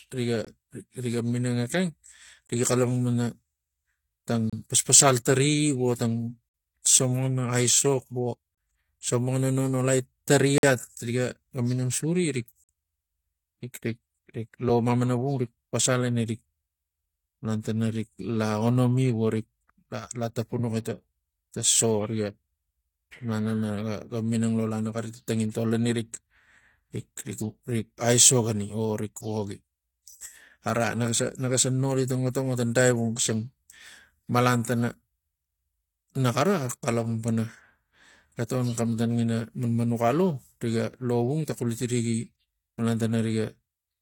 riga riga minang ekeng riga xalapang pana tang tang tang paspasai tari vo tang vo ta somona aisok vo somona nonolai tari vo tong vo ta somona aisok vo somona nonolai tari at rig ga minang suri rik- rik- rik mamana vung. Rik pasal ina rik malan tana rik laonomi vo rik la latapunaxi ta so ta so riga malan tana rik laonomi vo rik la latapunaxi ta so ta so riga malan tana rik- rik- rik mamana vung. Rik pasal ina rik malan tana rik laonomi vo rik la latapunaxi ta so- ta so riga malana ga minang lo lanaxari tangintol ina rik- rik- rik aigokani o rik voki. Ara nagasa nagasa noli tang otang otang daivung xisang malan tana naxara xara xalapang pana ga togon xematon ngina manmanux aiu riga lovung ta xulitiri gi malan tang daivung riga